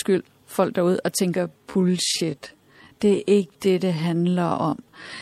undskyld, folk derude og tænker bullshit. Det er ikke det, det handler om.